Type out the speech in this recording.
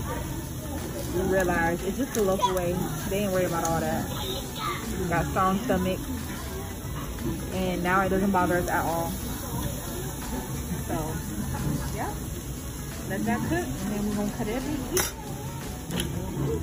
we realize it's just the local way. They ain't worried about all that. got strong stomachs and now it doesn't bother us at all. So let that cook, and then we're gonna cut it.